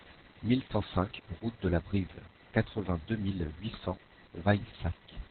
mille cent cinq route de la Brive, quatre-vingt-deux mille huit cents Vaïssac